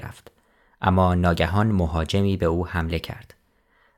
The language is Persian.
رفت. اما ناگهان مهاجمی به او حمله کرد.